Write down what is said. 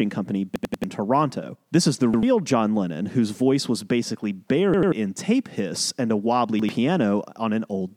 company based in Toronto. This is the real John Lennon, whose voice was basically buried in tape hiss and a wobbly piano on an old